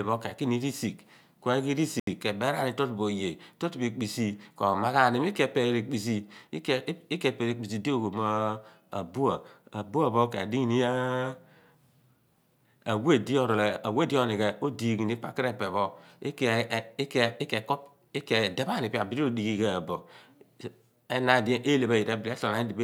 pho keki ni rigighi kueghirisigh ke beeraani tri tro bo oye tro tro ekpisi ko ma ghaani mo ki epeer ekpisi epeer ekpisi di dighi mo abuan. Abuan pho ka dighi ni a a weh di onighe odighini pakiri phe pe pho ike ee daphan ipe abidi rodighi ghaan bo pidi eelhe pho ayira etool aani idipho